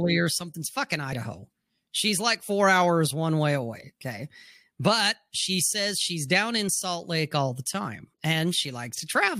or something's fucking Idaho. She's like four hours one way away. Okay. But she says she's down in Salt Lake all the time and she likes to travel.